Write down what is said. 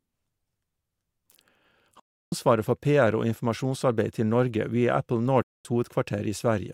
Han ansvaret for PR- og informasjonsarbeid til Norge via Apple Nordics hovedkvarter i Sverige.